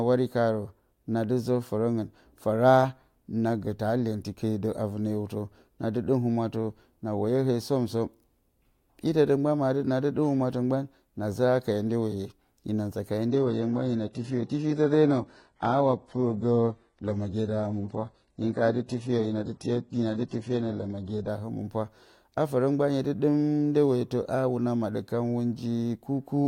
wari nkarǝ. na dɨ zǝ fǝrǝngɨn. Fǝra na gǝ taa lyenti ke dǝ a vɨnǝ hiwtǝ, nadɨ ɗɨm humwatǝ, na woyoo hee som-som. Itǝ dǝ mgban madɨ, nadɨ ɗɨm humwatǝ mgban na zǝ haka yǝ ndeweye hina nza ka yǝ ndeweye gban hina tifiyo. Tifitɨ denǝ, aawa pɨrgǝ lǝmǝgye da hǝmɨnpwa. Hin ka dɨ tifiyo, hina dɨ tifiyo nǝ lǝmǝgye da hǝmɨnpwa. A fǝrǝ mgban, hye dɨ ɗɨm ndewetǝ a hwuna maɗǝ kan hwun ji kur-kur.